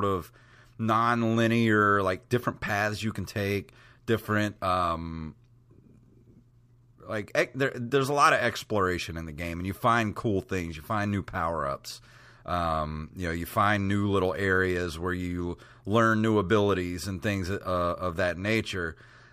of non-linear, like different paths you can take, different um, like there, there's a lot of exploration in the game, and you find cool things. You find new power ups. Um, you know, you find new little areas where you learn new abilities and things uh, of that nature.